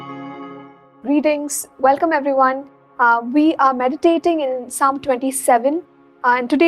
Greetings, welcome everyone. Uh, we are meditating in Psalm 27, uh, and today